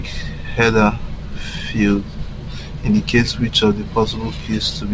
header field indicates which of the possible keys is to